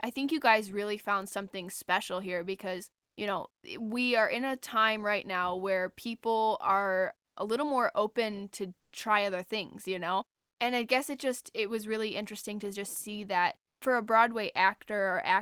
I think you guys really found something special here because, you know, we are in a time right now where people are a little more open to try other things, you know? And I guess it just, it was really interesting to just see that for a Broadway actor or